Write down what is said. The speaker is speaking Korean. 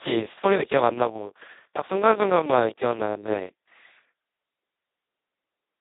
스토리는 기억 안 나고 딱 순간순간만 기억나는데